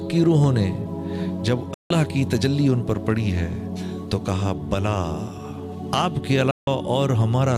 की रूहों ने जब अल्लाह की तजल्ली उन पर पड़ी है तो कहा बला आपके अलावा और हमारा